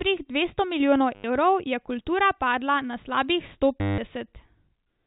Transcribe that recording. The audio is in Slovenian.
dobrih dvesto milijonov evrov je kultura padla na slabih sto petdeset.